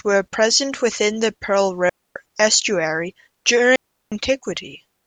were present within the Pearl River estuary during antiquity.